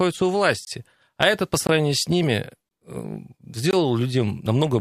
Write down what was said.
находятся у власти. А этот, по сравнению с ними, э, сделал людям намного